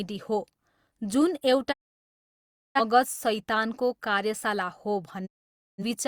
हो जुन एउटा मगज सैतानको कार्यशाला हो भन्ने